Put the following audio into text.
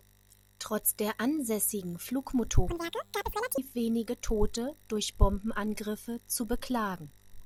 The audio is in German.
Trotz der ansässigen Flugmotorenwerke gab es relativ wenige Tote durch Bombenangriffe zu beklagen.